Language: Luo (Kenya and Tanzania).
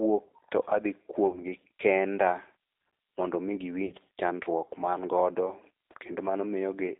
awuok to adhi kuom gi kenda, mondo mi giwinj chandruok ma an godo. Kendo mano miyogi